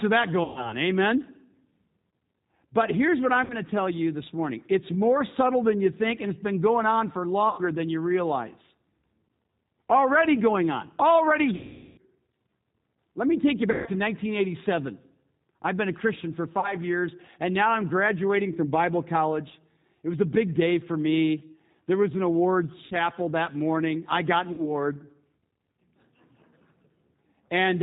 of that going Amen? But here's what I'm going to tell you this morning it's more subtle than you think, and it's been going on for longer than you realize. Already going on, already Let me take you to 1987. I've been a Christian for five years, and now I'm graduating from Bible college. It was a big day for me. There was an award chapel that morning. I got an award. And,